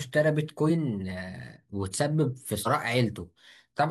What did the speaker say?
اشترى بيتكوين آه، وتسبب في ثراء عيلته طبعا